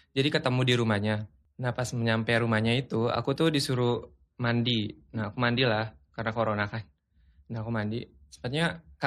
jadi ketemu di rumahnya nah pas menyampe rumahnya itu aku tuh disuruh mandi nah aku mandilah karena corona kan nah aku mandi sepertinya